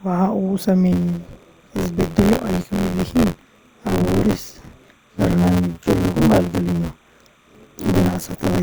waxa uu sameeyay isbeddelo ay kamid yihiin abuurista barnaamijyo lagu maalgelinayo ganacsatada